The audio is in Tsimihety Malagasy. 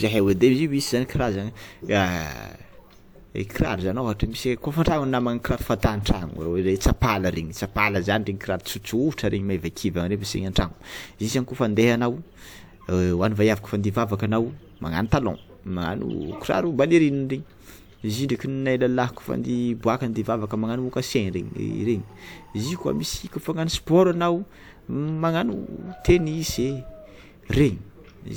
zahay edy e misy zany karazagna kiraro zany ôhatra kôfa an-tragno anao magnano kiraro fata an-tragno regny tsapala regny, tsapala zany regny kiraro tsôtsôtra regny maivankivagna regny an-tragno isegny izy ihany kôfa handeha anao hoan'ny vaiavy kôfa handeha hivavaka anao magnano talon magnano kiraro balerine regny zio ndraiky nahalalako fa andeha hiboaka andeha hivavaka magnagno moccassin regny regny, zio kôfa hagnano sport anao magnagno tenisy regny,